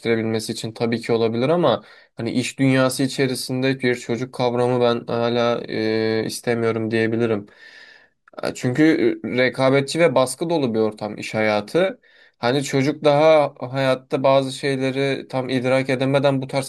geliştirebilmesi için tabii ki olabilir ama hani iş dünyası içerisinde bir çocuk kavramı ben hala e, istemiyorum diyebilirim. E, Çünkü rekabetçi ve baskı dolu bir ortam iş hayatı. Hani çocuk daha hayatta bazı şeyleri tam idrak edemeden bu tarz